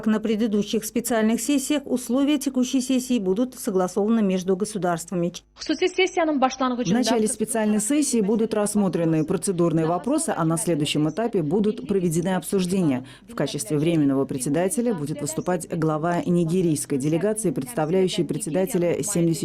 на предыдущих специальных сессиях, условия текущей сессии будут согласованы между государствами-членами. В начале специальной сессии будут рассмотрены процедурные вопросы, а на следующем этапе будут проведены обсуждения. В качестве временного председателя будет выступать глава нигерийской делегации, представляющий председателя